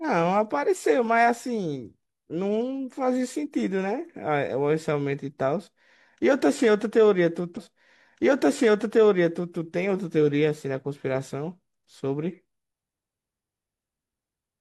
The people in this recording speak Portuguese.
Não, apareceu, mas assim, não fazia sentido, né? Ah, O orçamento e tal. E outra, assim, outra teoria, tu, tu tem outra teoria, assim, da conspiração sobre